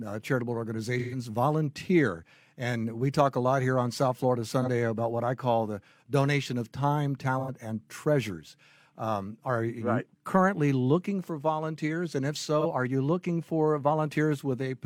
uh, charitable organizations volunteer. And we talk a lot here on South Florida Sunday about what I call the donation of time, talent, and treasures. Um, are you currently looking for volunteers? And if so, are you looking for volunteers with a